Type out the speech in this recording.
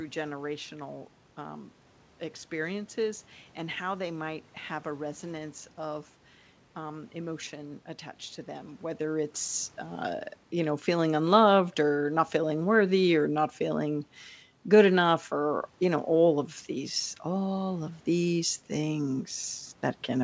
generational um, experiences and how they might have a resonance of um, emotion attached to them, whether it's uh, you know feeling unloved or not feeling worthy or not feeling good enough or you know all of these all of these things that can